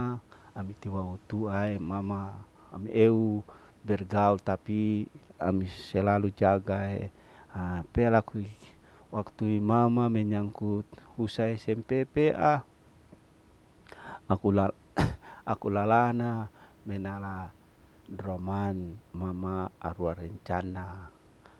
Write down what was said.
ami tiwa wutuae mama ami eu bergaul, tapi ami selalu jagae ha pea laku waktu imama menyangkut husai smp pea aku aku lala na menala droman mama aroa rencana,